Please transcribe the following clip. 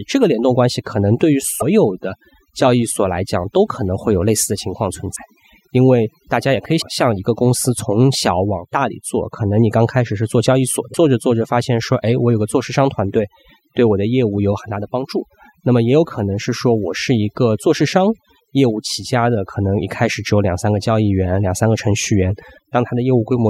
这个联动关系可能对于所有的。交易所来讲，都可能会有类似的情况存在，因为大家也可以想象，一个公司从小往大里做，可能你刚开始是做交易所的，做着做着发现说，哎，我有个做市商团队，对我的业务有很大的帮助。那么也有可能是说我是一个做市商业务起家的，可能一开始只有两三个交易员、两三个程序员，当他的业务规模